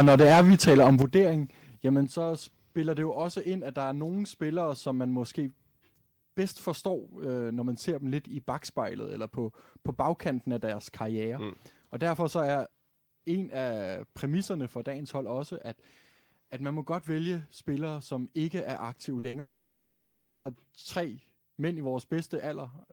når det er, vi taler om vurdering, jamen så spiller det jo også ind, at der er nogle spillere, som man måske bedst forstår, øh, når man ser dem lidt i bagspejlet eller på, på bagkanten af deres karriere. Mm. Og derfor så er en af præmisserne for dagens hold også, at, at man må godt vælge spillere, som ikke er aktive længere. tre mænd i vores bedste alder,